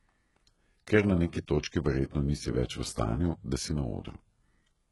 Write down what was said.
Ker na neki točki verjetno nisi več v stanju, da si na odru.